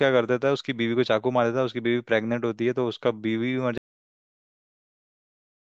क्या कर देता है उसकी बीवी को चाकू मार देता है उसकी बीवी प्रेग्नेंट होती है तो उसका बीवी भी मर